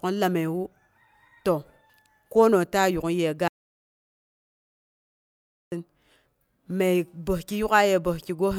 sok'ung lamməiwu to kona ta yuk'ang yəi gaanat, məi bəski yuk'a yəi bəs ki gosin,